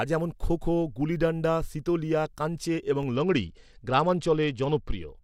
যেমন, খো খো, গুলিডান্ডা, সিতোলিয়া, কাঞ্চে এবং লংড়ী, গ্রামাঞ্চলে জনপ্রিয়।